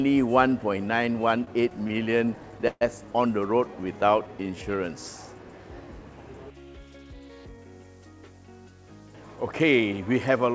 1.918 million. That's on the road without insurance. Okay, we have a